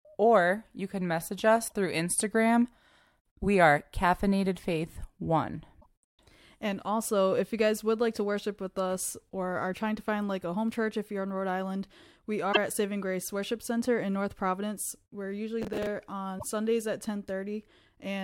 or you can message us through Instagram. We are Caffeinated Faith 1. And also, if you guys would like to worship with us or are trying to find like a home church if you're in Rhode Island, we are at Saving Grace Worship Center in North Providence. We're usually there on Sundays at 10:30 and